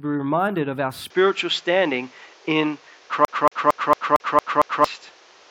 be reminded of our spiritual standing in Christ.